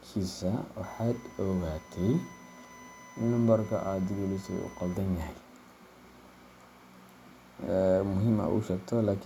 lambarkiisa, waxaad ogaatey in lambarka aad gelisay uu qaldan yahay. Waxaa